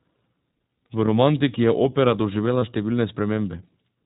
V romantiki je opera doživela številne spremembe.